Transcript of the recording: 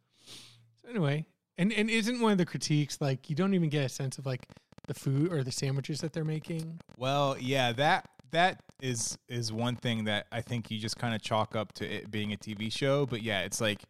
So anyway, and and isn't one of the critiques like you don't even get a sense of like the food or the sandwiches that they're making? Well, yeah, that that is is one thing that I think you just kind of chalk up to it being a TV show, but yeah, it's like